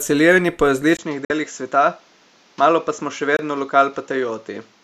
razparcelirani po različnih delih sveta, malo pa smo še vedno lokal patrioti.